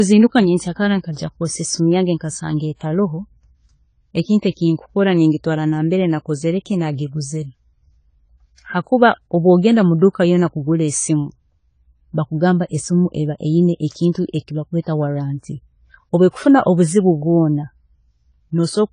nkuzinduka nyenkya kara kujya kukozesa esimu yange nkasanga etaroho, ekintu eki nkukora ningigarra nambere nakozire ki, nagiguzire habwokuba obu okugenda muduuka ryoona kugura esimu bakugamba esimu eba eyine ekintu eki bakweeta warranty, so obu ekufuna obuzibu bwoona, nsobola